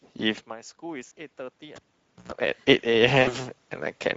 if my school is eight thirty up at eight A_M and I can